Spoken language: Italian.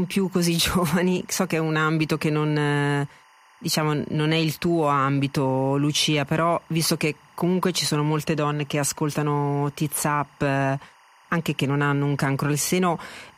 più così giovani, so che è un ambito che non, diciamo, non è il tuo ambito Lucia, però visto che comunque ci sono molte donne che ascoltano Tizap, anche che non hanno un cancro al seno,